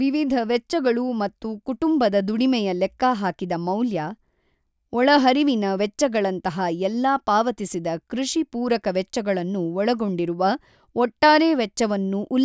ವಿವಿಧ ವೆಚ್ಚಗಳು ಮತ್ತು ಕುಟುಂಬದ ದುಡಿಮೆಯ ಲೆಕ್ಕಹಾಕಿದ ಮೌಲ್ಯ, ಒಳಹರಿವಿನ ವೆಚ್ಚಗಳಂತಹ ಎಲ್ಲಾ ಪಾವತಿಸಿದ ಕೃಷಿ ಪೂರಕ ವೆಚ್ಚಗಳನ್ನು ಒಳಗೊಂಡಿರುವ ಒಟ್ಟಾರೆ ವೆಚ್ಚವನ್ನು